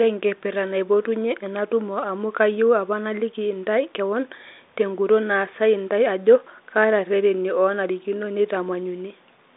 enkipirta naipotunye ena tumo amu kayieu apa naliki intay kewan teguton nasai intay ajoo kaata reteni oonarikino neitamanyuni.